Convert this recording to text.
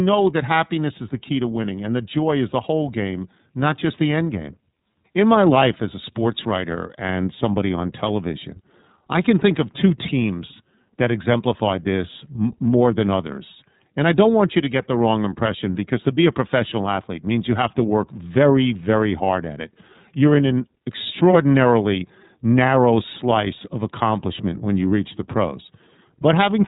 know that happiness is the key to winning and that joy is the whole game, not just the end game. In my life as a sports writer and somebody on television, I can think of two teams that exemplified this m- more than others. And I don't want you to get the wrong impression because to be a professional athlete means you have to work very, very hard at it you're in an extraordinarily narrow slice of accomplishment when you reach the pros. But having